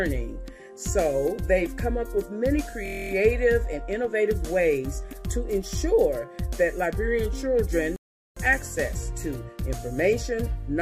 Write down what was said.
learning. So they've come up with many creative and innovative ways to ensure that Liberian children access to information,